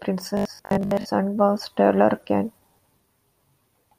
princess, and their son was Talorcan.